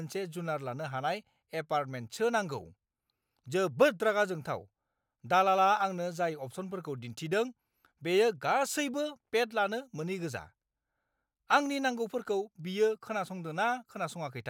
मोनसे जुनार लानो हानाय एपार्टमेन्टसो नांगौ। जोबोद रागा जोंथाव, दलाला आंनो जाय अपसनफोरखौ दिन्थिदों बेयो गासैबो पेट लानो‌ मोनैगोजा। आंनि नांगौफोरखौ बियो खोनासंदोंना ना खोनासङाखैथाय।